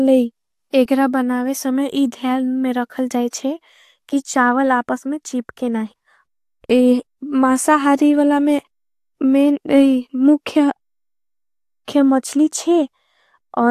लाई। एकरा बनावे समय इध्याय में रखल जाईच्छे। कि चावल आपस में चीप के नाई मासा। हारीवला में मुख्या मछली चे और